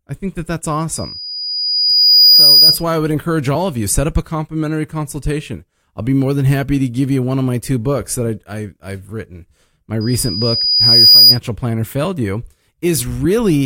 I think that that's awesome. So that's why I would encourage all of you set up a complimentary consultation. I'll be more than happy to give you one of my two books that I, I I've written my recent book, How Your Financial Planner Failed You, is really